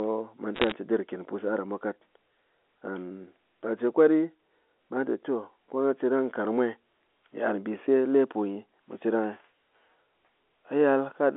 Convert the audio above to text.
manta cheɗɨr ken pus aɗa mwa kat and par che kwat ɗɨ ɓe ghan tè to be gha cherang'e nkarng mwa eh, yit ar mbɨse lepo nyi mu cherang e, a yal ka